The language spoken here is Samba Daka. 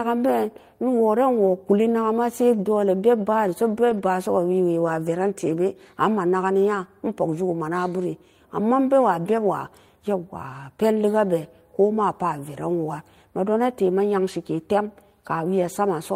nakem been e benen e woo kulli naken ma sai beb bari beb ba so ga wee wee wa veran tee bee amma nakee ne ni nya e pok juki manaburi. Amma e bee wa beb wa'a pen leka bee ma pat a veran wu'uken donee tee ga ma yansi kee tem ka we a samen soo